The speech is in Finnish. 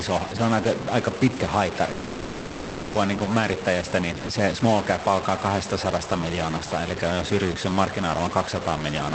iso, se on aika, aika pitkä haitari. riippuen niin määrittäjästä, niin se small cap alkaa 200 miljoonasta, eli jos yrityksen markkina-arvo on 200 miljoonaa,